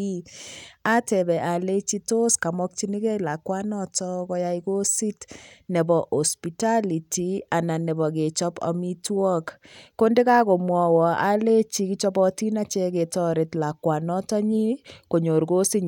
atebe alechi tos kamokchinigei lakwanoto koyai kosit nebo hospitality anan nebo kechop omitwok ko ndikakomwowo alechi kichobotin ache ketoret lakwanoto nyii konyor kosinyi